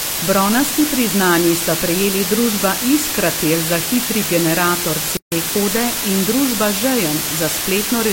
Bronasti priznanji sta prejeli družba Iskratel za hitri generator C kode in družba Žejn za spletno